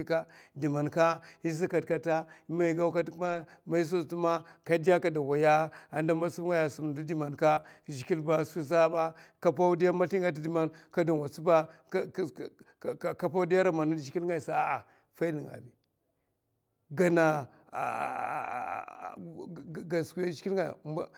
ka di man ka ka dè akaza daway matsaf ngaya asum ndi man ta skwi saba, kada paudi a mazli ngaya man gan skwi a